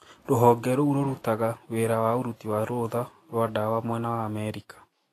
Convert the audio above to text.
Rũhonge roû rorutaga wira wa ũruti wa rũũtha rwa dawa mwena wa Amerika.